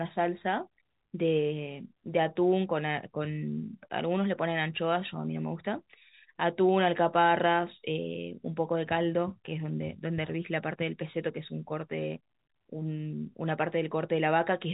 una salsa de, de atún, con, a- con algunos le ponen anchoas, yo a mí no me gusta, atún, alcaparras, eh, un poco de caldo, que es donde, donde hervís la parte del peseto, que es un corte, un- una parte del corte de la vaca, que es